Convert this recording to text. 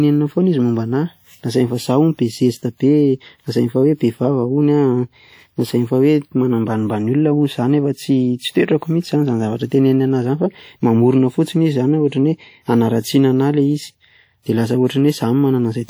tenenina foana izy momba an'ahy, lazainy fa za hono be zesta be e, lazainy fa be vava hono aho, lazainy fa manambanimbany olona hono za nefa tsy tsy toetrako mihintsy izany zavatra teneniny amin''ahy izany fa mamorina fotsiny izy, izany hoe hanaratsiany an'ahy ilay izy dia lasa hoe izaho no manana an'izay